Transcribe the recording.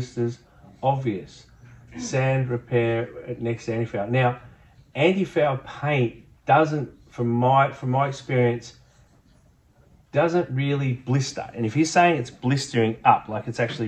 blisters obvious. Sand repair next to antifoul. Now, antifoul paint doesn't, from my from my experience, doesn't really blister. And if you're saying it's blistering up, like it's actually